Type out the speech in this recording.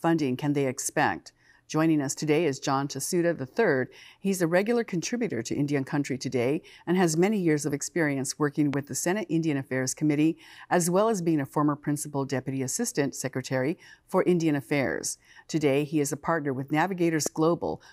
funding can they expect? Joining us today is John Tahsuda III. He's a regular contributor to Indian Country Today and has many years of experience working with the Senate Indian Affairs Committee, as well as being a former Principal Deputy Assistant Secretary for Indian Affairs. Today, he is a partner with Navigators Global,